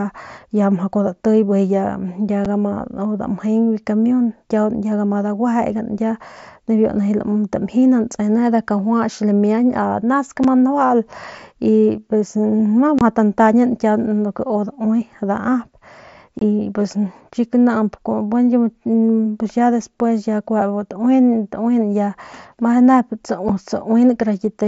kun datiy ya gama damjeng biu kamiun ya kiaun gama daguejegan ya nijiy tamjinan kutse ne kajuach lamiañ ast kanask ma njual y pues no mjau tantañan kiaun lo que u daui daap y pues chiñi namp gueno ya despues bijiy bu taui bijiy bu tauin meje nep tsauin kit